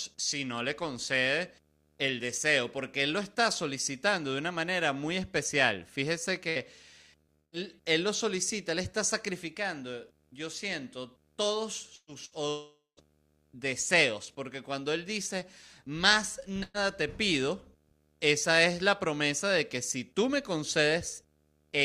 si no le concede el deseo, porque Él lo está solicitando de una manera muy especial. Fíjese que Él, él lo solicita, Él está sacrificando yo siento, todos sus deseos, porque cuando él dice, más nada te pido, esa es la promesa de que si tú me concedes